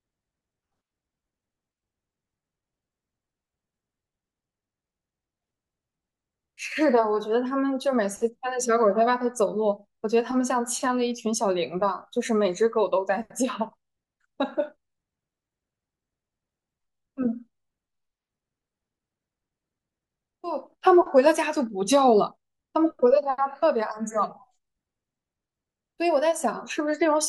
是的，我觉得他们就每次牵着小狗在外头走路，我觉得他们像牵了一群小铃铛，就是每只狗都在叫。嗯，不，他们回到家就不叫了，他们回到家特别安静。所以我在想，是不是这种